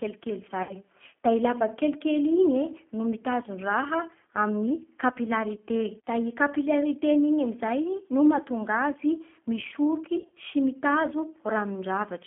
kelikely izay. Da i lavaky kelikely igny e no mitazon-draha amin'ny capilarité. Da igny capilarité-n'igny amin'izay no mahatonga azy misoriky sy mitazo ranon-javatsy.